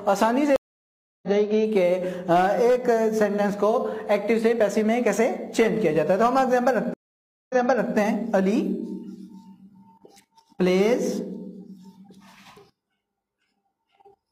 आसानी से जाएगी कि एक सेंटेंस को एक्टिव से पैसिव में कैसे चेंज किया जाता है तो हम एग्जाम्पल रखते हैं अली प्लेज